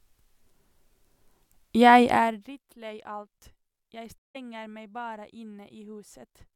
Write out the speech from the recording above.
Jeg er drittlei alt, jeg stenger meg bare inne i huset.